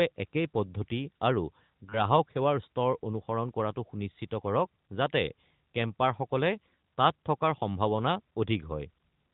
একেই পদ্ধতি আৰু গ্ৰাহক সেৱাৰ স্তৰ অনুসৰণ কৰাটো সুনিশ্চিত কৰক যাতে কেমপাৰসকলে তাত থকাৰ সম্ভাৱনা অধিক হয়।